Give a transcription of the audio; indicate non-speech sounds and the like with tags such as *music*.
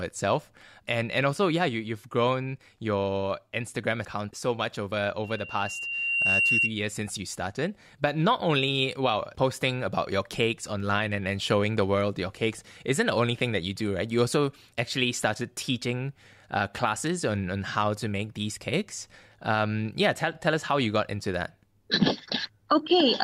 itself. And and also yeah, you you've grown your Instagram account so much over over the past uh, 2-3 years since you started. But not only well, posting about your cakes online and and showing the world your cakes isn't the only thing that you do, right? You also actually started teaching uh, classes on on how to make these cakes. Um, yeah, tell tell us how you got into that. *laughs* Okay,